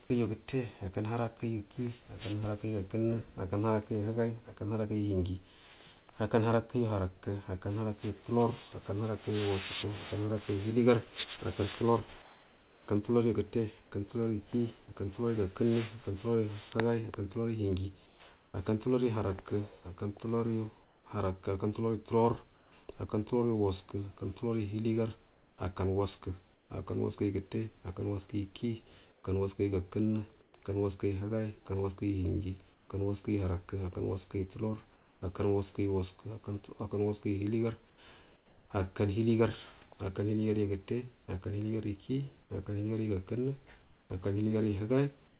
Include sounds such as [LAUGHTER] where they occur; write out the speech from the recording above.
gətte akkan harakəyu kli akkan harakəyu gakənnə akkan harakyu higai akkan harakyu hinji akkan harakəyu harakə akkan harakəyu tulor [NOISE] akkan harakəyu waskə akkan harakyu hiligar akkau tulor akkau tuloryu gətte akkau tuloryu ka akkantuloryu gakənnə akkan taloryu higai akkan tabryu hinji akkan taloryu harakə akkataloryu tulor akkau tuloryu waskə akkai fidoryu hiligar akkau waskə akkan a askəyu gakənnə akkan waskəy higai akkan waskəyu langi akkau waskəyu harakə akkan waskəyu tular akkan waskəgu waskə akkan waskəyu hiligar akkau hiligar akkan hiligatuyu gətte akkau hilogaryu ki akkau hiligaryu gakənnə akkan hiligar higa